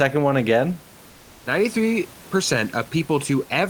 second one again. 93% of people to ever